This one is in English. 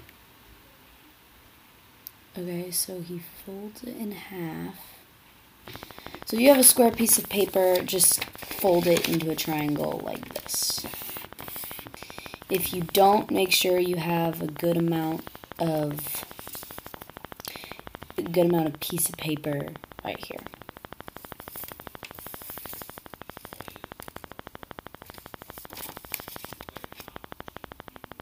Okay, so he folds it in half. So if you have a square piece of paper, just fold it into a triangle like this. If you don't, make sure you have a good amount of a good amount of piece of paper right here.